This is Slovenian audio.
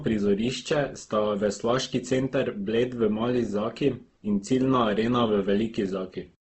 prizorišče sta Veslaški center Bled v Mali Zaki in ciljna arena v Veliki Zaki.